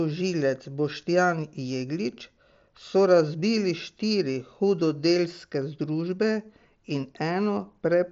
tožilec Boštjan Jeglič, so razbili štiri hudodelske združbe in eno